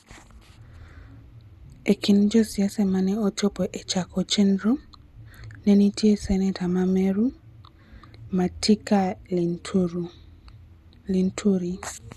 E kind josiasa mane ochopo e chako chenrono, ne nitie Seneta ma Meru, Mithika Linturi,